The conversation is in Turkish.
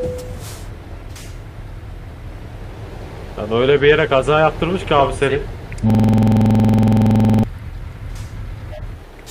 Yani öyle bir yere kaza yaptırmış ki abi seni.